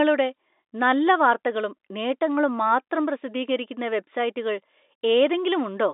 നല്ല വാർത്തകളും, നേട്ടങ്ങളും മാത്രം പ്രസിദ്ധീകരിക്കുന്ന വെബ്‌സൈറ്റുകൾ ഏതെങ്കിലും ഉണ്ടോ?